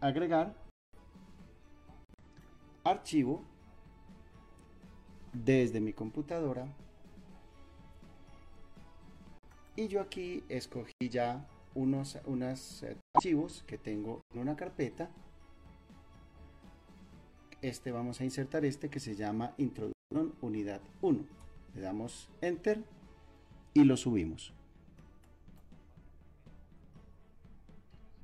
agregar, archivo, desde mi computadora, y yo aquí escogí ya unos, eh, archivos que tengo una carpeta. Este vamos a insertar este que se llama Introducción Unidad 1. Le damos Enter y lo subimos.